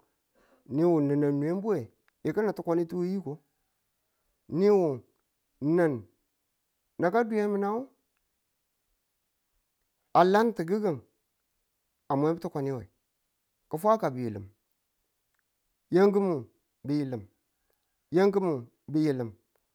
niwu n- n- ng nwembuwe yi ki̱nin tukwanintu yiko niwu nan na kan duyenminang a lamti gi̱gang a mwen bu tukwanituwe ki̱ fwa ka bilim yem kini bilim yem kini bilim